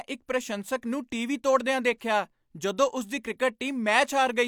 ਇੱਕ ਪ੍ਰਸ਼ੰਸਕ ਨੂੰ ਟੀਵੀ ਤੋੜਦਿਆਂ ਦੇਖਿਆ ਜਦੋਂ ਉਸ ਦੀ ਕ੍ਰਿਕਟ ਟੀਮ ਮੈਚ ਹਾਰ ਗਈ